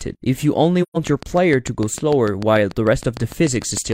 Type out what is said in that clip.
If you only want your player to go slower while the rest of the physics is still